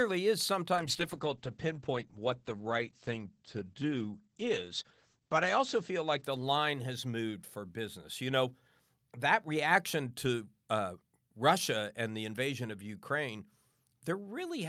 clearly is sometimes difficult to pinpoint what the right thing to do is, but I also feel like the line has moved for business. You know, that reaction to uh, Russia and the invasion of Ukraine there really